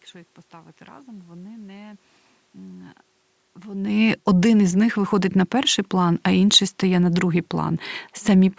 якщо їх поставити разом, вони не. Вони один із них виходить на перший план, а інший стає на другий план самі по